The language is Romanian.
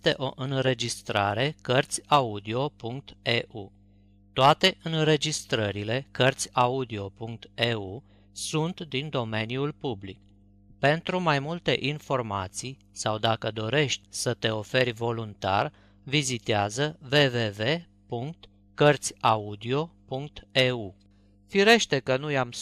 o înregistrare Cărțiaudio.eu toate înregistrările Cărțiaudio.eu sunt din domeniul public. Pentru mai multe informații sau dacă dorești să te oferi voluntar, vizitează www.cărțiaudio.eu. Firește că nu i-am